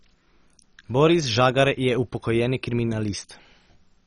Boris Žagar je upokojeni kriminalist.